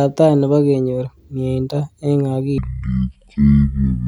ab tai nebo kenyor mnyeindo eng akilit koibei